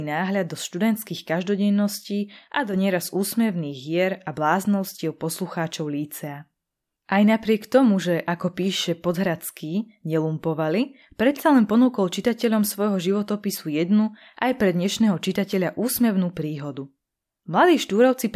náhľad do študentských každodenností a do nieraz úsmevných hier a o poslucháčov lícea. Aj napriek tomu, že, ako píše Podhradský, nelumpovali, predsa len ponúkol čitateľom svojho životopisu jednu aj pre dnešného čitateľa úsmevnú príhodu – Mladí štúrovci